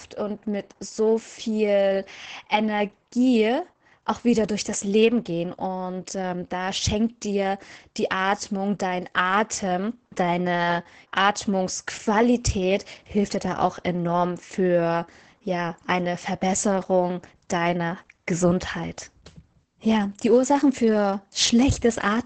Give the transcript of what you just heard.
und mit so viel Energie auch wieder durch das Leben gehen. Und ähm, da schenkt dir die Atmung, dein Atem, deine Atmungsqualität, hilft dir da auch enorm für ja, eine Verbesserung deiner Gesundheit. Ja, die Ursachen für schlechtes